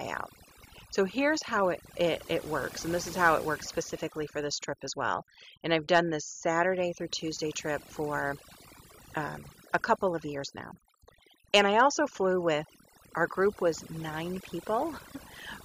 out. So here's how it, it, it, works, and this is how it works specifically for this trip as well. And I've done this Saturday through Tuesday trip for um, a couple of years now. And I also flew with our group was nine people.